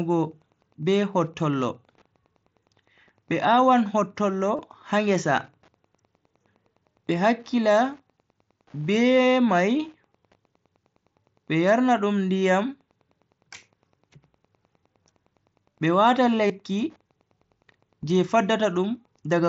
bornugo be hottollo. be a'wan hottolo ha ngesa, be hakkila be mai be yarna dum ndiyam be wata lekki je faddata dum daga